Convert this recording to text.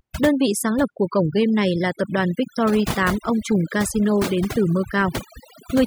Đơn vị sáng lập của cổng game này là tập đoàn Victory 8 ông trùng casino đến từ Mơ Cao. Người